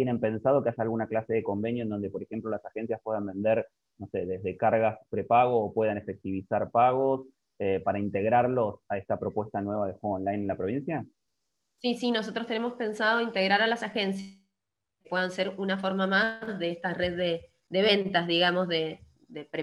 tienen pensado que haya alguna clase de convenio en donde, por ejemplo, las agencias puedan vender, no sé, desde cargas prepago o puedan efectivizar pagos? Eh, para integrarlos a esta propuesta nueva de juego online en la provincia? Sí, sí, nosotros tenemos pensado integrar a las agencias puedan ser una forma más de esta red de, ventas, digamos, de,